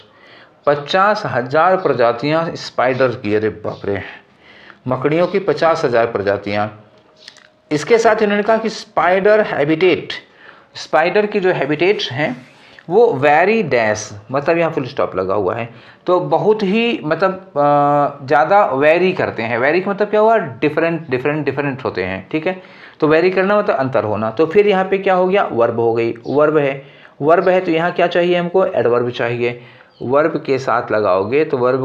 पचास हज़ार प्रजातियाँ स्पाइडर की अरे बापरे हैं मकड़ियों की पचास हज़ार प्रजातियाँ इसके साथ इन्होंने कहा कि स्पाइडर हैबिटेट स्पाइडर की जो हैबिटेट्स हैं वो वेरी डैश मतलब यहाँ फुल स्टॉप लगा हुआ है तो बहुत ही मतलब ज़्यादा वेरी करते हैं वेरी का मतलब क्या हुआ डिफरेंट डिफरेंट डिफरेंट होते हैं ठीक है तो वेरी करना मतलब अंतर होना तो फिर यहाँ पे क्या हो गया वर्ब हो गई वर्ब है वर्ब है तो यहाँ क्या चाहिए हमको एडवर्ब चाहिए वर्ब के साथ लगाओगे तो वर्ब